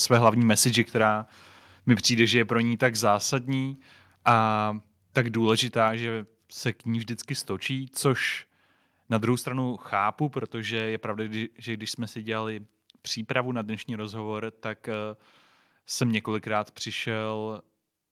své hlavní message, která mi přijde, že je pro ní tak zásadní a tak důležitá, že se k ní vždycky stočí, což na druhou stranu chápu, protože je pravda, že když jsme si dělali přípravu na dnešní rozhovor, tak eh, jsem několikrát přišel